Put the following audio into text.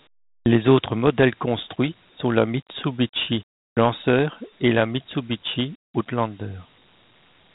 Les autres modèles construits sont la Mitsubishi Lancer et le Mitsubishi Outlander.